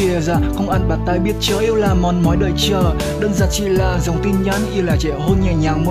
kia ra không ăn bạc tay biết chớ yêu là mòn mỏi đợi chờ đơn giản chỉ là dòng tin nhắn yêu là trẻ hôn nhẹ nhàng